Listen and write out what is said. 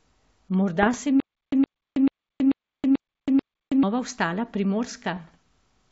Morda se znova vstala Primorska?